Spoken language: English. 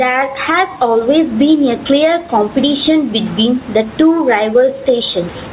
There has always been a clear competition between the two rival stations.